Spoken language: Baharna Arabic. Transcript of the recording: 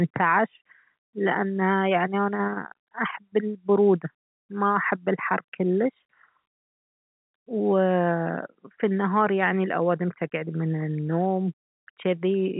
عشر لانه يعني انا احب البرودة ما احب الحر كلش وفي النهار يعني الاوادم تقعد من النوم جذي